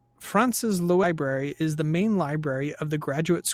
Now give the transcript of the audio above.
Frances Loeb Library, is the main library of the Graduate